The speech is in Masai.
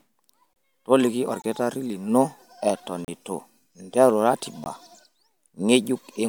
Toliki olkitarri lino eton eitu interu ratiba ng'ejuk